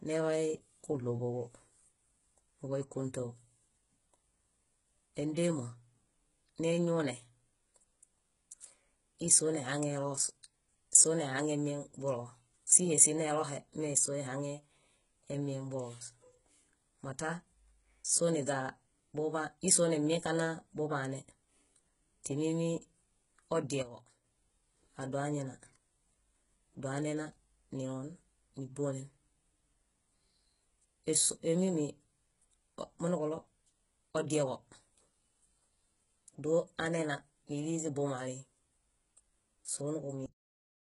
neḃay kuɭoḃoḃo, muḃay kúntau. Éndema ni eñune íi sonehaŋeloos, sonehaŋemieŋ buloos. Síihe sinelohe me soihaŋemiembuloos mata soniźa bu- íi- sonehemĩkana buḃane. Timi odieġo adoañana. Doanena nilon níbolen. Es- e- mími munuġuɭo odieġo, doanena níliźibumali. Soniġumieŋ